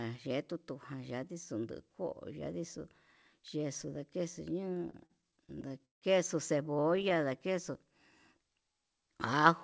yetujun yandixun tuu ko'o yandixu yexu kexuu ñuun, ndakexu cebolla, dakexu ajo,